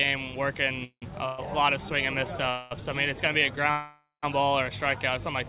game, working a lot of swing and miss stuff. So I mean, it's going to be a ground ball or a strikeout, or something like